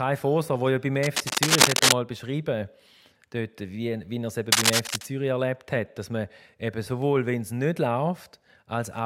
Kai Foser, der ja beim FC Zürich hat er mal beschrieben, dort, wie, wie er es eben beim FC Zürich erlebt hat, dass man eben sowohl, wenn es nicht läuft, als